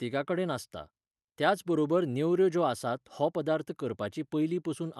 प्रत्येकाकडेन आसता. त्याच बरोबर नेवऱ्यो ज्यो आसात हो पदार्थ करपाची पयलीं पसून